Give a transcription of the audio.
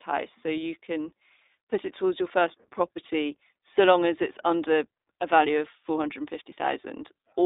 house. So you can put it towards your first property so long as it's under a value of 450,000